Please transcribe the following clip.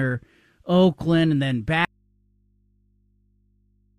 or Oakland and then back